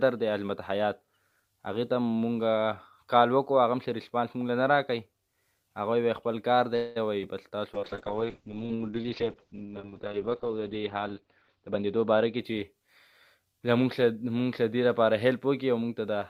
صدر دی المت حیات هغې ته مونږ کال وکړو هغه هم چې رسپانس مونږ له نه راکوي هغوی وایي خپل کار دی وایي بس تاسو ورته کوئ نو مونږ ډي جي صاحب نه مطالبه کوو د دې حال د بندېدو باره کې چې زمونږ مونږ له دې لپاره هیلپ وکړي او مونږ ته د